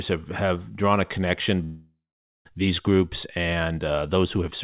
have, have drawn a connection these groups and uh, those who have